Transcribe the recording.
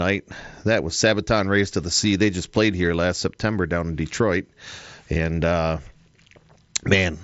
tonight, that was Sabaton Race to the Sea. They just played here last September down in Detroit. And uh, man,